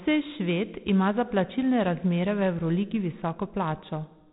Šved ima za plačilne razmere v evroligi visoko plačo.